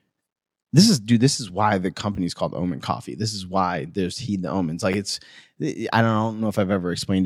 this is dude this is why the company's called omen coffee this is why there's heed the omens like it's eh, i don't know if i've ever explained